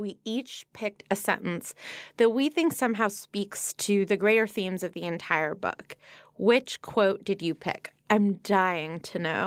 We each picked a sentence that we think somehow speaks to the greater themes of the entire book. Which quote did you pick? I'm dying to know.